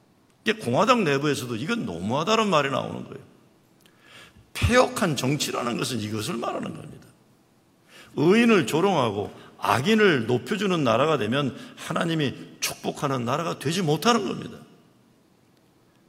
이게 공화당 내부에서도 이건 너무하다는 말이 나오는 거예요. 폐역한 정치라는 것은 이것을 말하는 겁니다. 의인을 조롱하고 악인을 높여주는 나라가 되면 하나님이 축복하는 나라가 되지 못하는 겁니다.